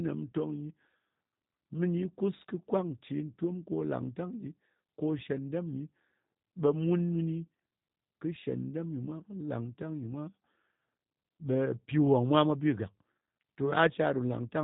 mu tong gyi mini kus kwan ce tom langtang gyi mwa, shen dam gyi ma ɓa mun gyi kɨ shndam gyi mwa kɨ lantang mwa gyi mwa pi won mwa kɨ bi gak. To a ji a ru langtang